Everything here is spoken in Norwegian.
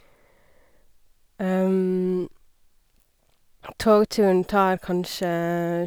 Togturen tar kanskje